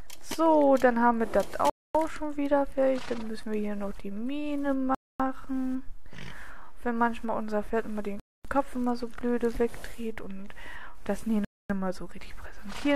So, dann haben wir das auch schon wieder fertig. Dann müssen wir hier noch die Mine machen. Wenn manchmal unser Pferd immer den Kopf immer so blöde wegdreht und das Nene mal so richtig präsentieren